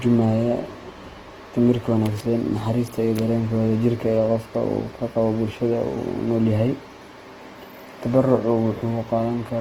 tarjumaya damiirka wanaagsan, naxariista, iyo dareenka wadajirka ee qofka uu ka qabo bulshada uu la nool yahay. Tabarucu wuxuu qaadan